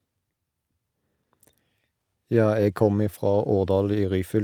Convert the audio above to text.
Ja, jeg kommer ifra Årdal i Ryfylke.